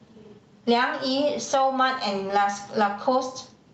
Liang Yi Seoul Mart and Lacoste